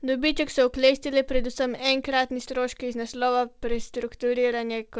Dobiček so oklestili predvsem enkratni stroški iz naslova prestrukturiranja